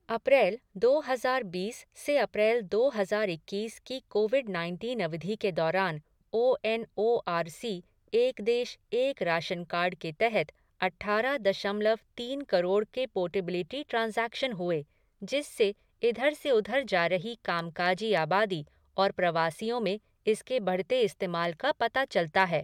अप्रैल, दो हज़ार बीस से अप्रैल दो हज़ार इक्कीस की कोविड नाइनटीन अवधि के दौरान O N O R C एक देश, एक राशन कार्ड के तहत अट्ठारह दशमलव तीन करोड़ के पोर्टेबिलिटी ट्रांज़ैक्शन हुए, जिससे इधर से उधर जा रही कामकाजी आबादी और प्रवासियों में इसके बढ़ते इस्तेमाल का पता चलता है।